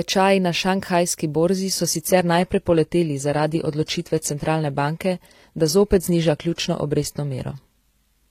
Tečaji na šanghajski borzi so sicer najprej poleteli zaradi odločitve centralne banke, da zopet zniža ključno obrestno mero.